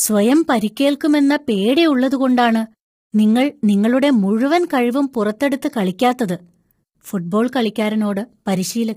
സ്വയം പരിക്കേൽക്കുമെന്ന പേടി ഉള്ളത്കൊണ്ടാണ് നിങ്ങൾ നിങ്ങളുടെ മുഴുവൻ കഴിവും പുറത്തെടുത്ത് കളിക്കാത്തത്. (ഫുട്ബോൾ കളിക്കാരനോട് പരിശീലകൻ)